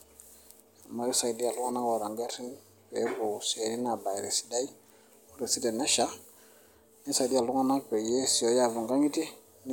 naa kisaidia iltung'anak oota igarin, pee epuo isiatin abaya esidai, ore sii tenesha nisaidia iltung'anak peyie esioyo apuo inkang'itie